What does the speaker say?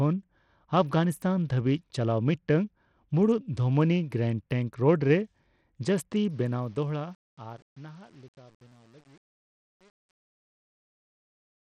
ᱠᱷᱚᱱ ᱟᱯᱷᱜᱟᱱᱤᱥᱛᱟᱱ ᱫᱷᱟᱹᱵᱤᱡ ᱪᱟᱞᱟᱣ ᱢᱤᱫᱴᱟᱝ ᱢᱩᱲᱩᱫ ᱫᱷᱚᱢᱱᱤ, ᱜᱮᱨᱟᱱᱰ ᱴᱮᱝᱠ ᱨᱳᱰ ᱨᱮ ᱡᱟᱹᱥᱛᱤ ᱵᱮᱱᱟᱣ ᱫᱚᱦᱲᱟ ᱟᱨ ᱱᱟᱦᱟᱜ ᱞᱮᱠᱟ ᱵᱮᱱᱟᱣ ᱞᱟᱹᱜᱤᱫ ᱥᱮᱨ ᱥᱟᱦᱚ ᱫᱟᱹᱭᱤᱭ ᱛᱟᱦᱮᱸᱠᱟᱱᱟ ᱾